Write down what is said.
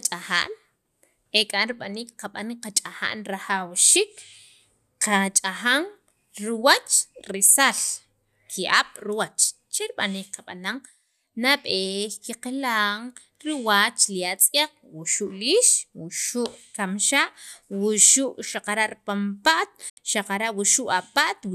qach'ajan ek'an rib'aniik qab'an qach'aja'n eajawxiik qach'ajan riwach risaal ki'ab' riwach che rib'aniik qab'anan nab'eey qaqilan riwach li atz'yaq wuxu' liix wuxu' kamxa' wuxu' xaqara' panpa't, xaqara¿ wuxu' apa't